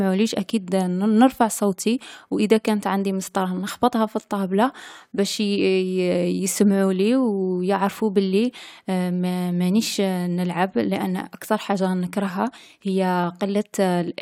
سمعوليش، أكيد نتخذ الاجراءات لخرى. كاين اجراءات تاع الانضباط. إما نقّص ليهم من النقطة و لا نبعثهم لمكتب المدير بسبب الفوضى لي كانو يـ دايرينها